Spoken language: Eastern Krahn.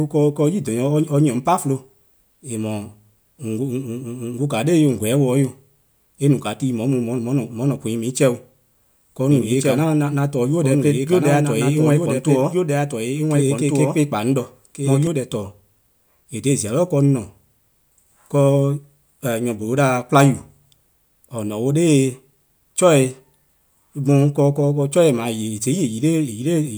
'on :chlee-deh :eh :mor :on 'wluh 'nor 'weh :on :gweh 'noror'-dih 'o, eh no ti :on 'ye mu :on 'ye :an-a' :koan-ih chean' 'o. 'Ka 'on no, :yee' :ka 'an torne'-a 'nynuu: deh 'de 'nynuu-a deh :torne' eh 'worn eh :korn-a 'on 'ton-', :eh-: kpa 'on de-ka 'on 'ye 'nynuu: deh :torne'. :yee' dha :zia' 'bli dha 'on :ne. 'Do :wor nyor :bholo' 'en 'da-dih-a 'kwla-yu: :or :ne-a 'nor 'chore' :dee 'chore' :eh no-a :zai' :eh 'yi-a